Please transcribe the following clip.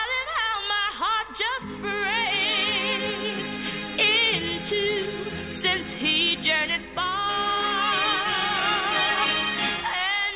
tell him how my heart just breaks into since he